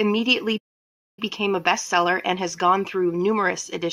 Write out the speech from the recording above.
immediately became a best seller and has gone through numerous